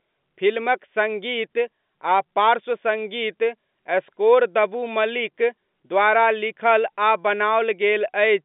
फिल्मक सङ्गीत आ पार्श्व सङ्गीत स्कोर दबू मलिक द्वारा लिखल आ बनाओल गेल